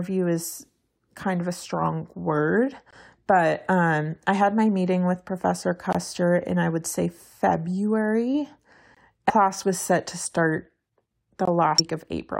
interview is kind of a strong word, but um, I had my meeting with Professor Koester and I would say February class was set to start the last week of April,